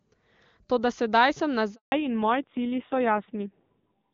Toda sedaj sem nazaj in moji cilji so jasni.